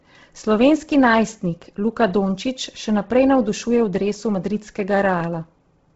Slovenski najstnik Luka Dončić še naprej navdušuje v dresu madridskega Reala.